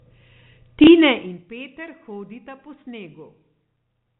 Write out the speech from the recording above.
Tine in Peter hodita po snegu.